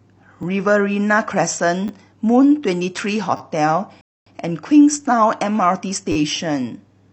Riverina Crescent Moon Twenty three Hotel and Queenstown M R T Station